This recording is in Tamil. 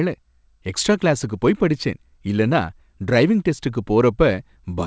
வேளை, எக்ஸ்ட்ரா கிளாஸுக்கு போய் படிச்சேன், இல்லனா டிரைவிங் டெஸ்டுக்கு போறப்ப